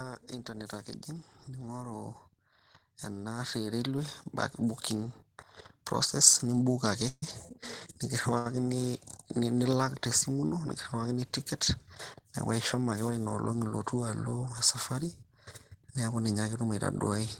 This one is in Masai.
internet ake ijing ning`oru ena arri e railways, back booking process ni book ake nikirriwakini, nilak te simu ino nikirriwakini ticket. Niaku ishomo ake ore ina olong ilotu alo e sapari neaku ninye ake itum aitoduai